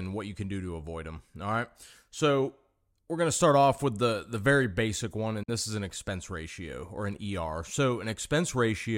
and what you can do to avoid them. All right. So we're going to start off with the, the very basic one, and this is an expense ratio or an ER. So, an expense ratio